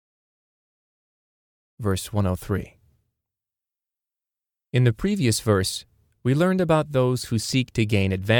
Chapter 2, verse 103. In the previous verse, we learned about those who seek to gain advantage